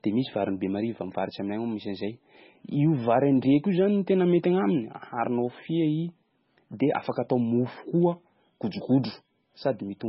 de misy varin'ny Bemarivo am'faritsa aminay agny misy an'zay. Io vary andriaky io zany tena mety agnaminy aharonao fia i de afaka atao mofo koa: godrogodro, sady mitombo